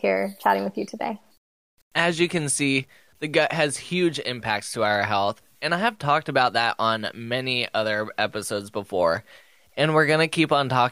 here chatting with you today. As you can see, the gut has huge impacts to our health. And I have talked about that on many other episodes before. And we're going to keep on talking